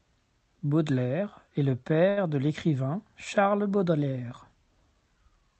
Baudelaire est le père de l'écrivain Charles Baudelaire.